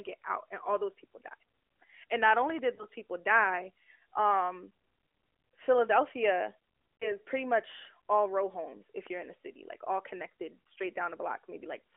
get out and all those people died and not only did those people die um, philadelphia is pretty much all row homes if you're in the city like all connected straight down the block maybe like